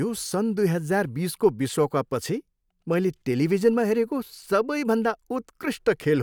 यो सन् दुई हजार बिसको विश्वकपपछि मैले टेलिभिजनमा हेरेको सबैभन्दा उत्कृष्ट खेल